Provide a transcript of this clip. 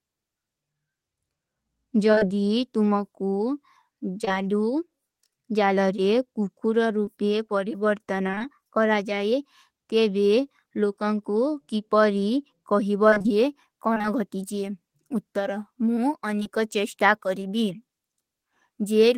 ଜଦୀ ତୁମକୋ ଜାଡୂ ଜାଲରେ କୁଖୁର ରୂପେ ପରିବର୍ତନ କରା ଜାଏ, ତେଵେ ଲୋକନ କୋ କୀ ପରୀ କହୀ ବଜେ, କନ ଘଟୀଚୀ। ଉତ୍ତର, ମୂ ଅନେକା ଚେଷ୍ଟା କରୀ ବୀଲ, ଜେ